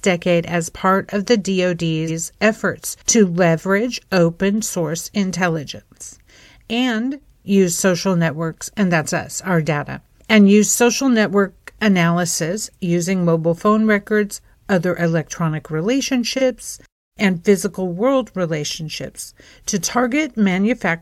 decade as part of the DoD's efforts to leverage open source intelligence and use social networks, and that's us, our data, and use social network analysis using mobile phone records, other electronic relationships, and physical world relationships to target manufacturers